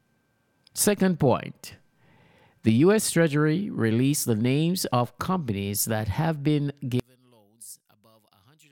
Second point the U.S. Treasury released the names of companies that have been given loans above